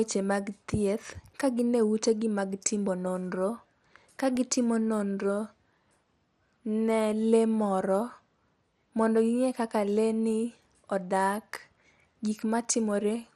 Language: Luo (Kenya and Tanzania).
weche mag thieth ka gin e utegi mag timo nonro, ka gi timo nonro ne lee moro mondo ging'e kaka lee ni odak, gik matimore